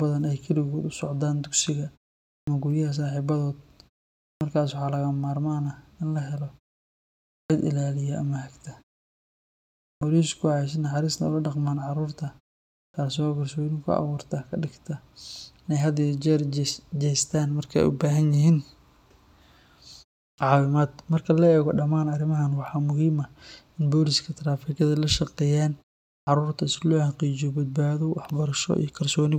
badan ay kaligood u socdaan dugsiga ama guryaha saaxiibadood, markaas waxaa lagama maarmaan ah in la helo cid ilaaliya ama hagta. Boliska waxay si naxariis leh ula dhaqmaan carruurta, taasoo kalsooni ku abuurta oo ka dhigta inay had iyo jeer u jeestaan markay u baahan yihiin caawimaad. Marka la eego dhammaan arrimahan, waa muhiim in boliska trafikada ay la shaqeeyaan carruurta si loo xaqiijiyo badbaado, waxbarasho iyo kalsooni bulsho.